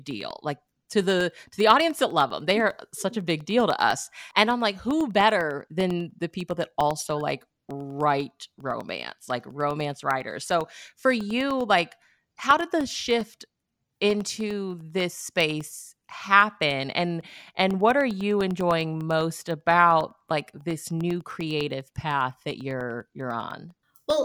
deal like to the to the audience that love them. They mm. are such a big deal to us. And I'm like, who better than the people that also like write romance, like romance writers. So for you, like how did the shift into this space happen and and what are you enjoying most about like this new creative path that you're you're on? Well,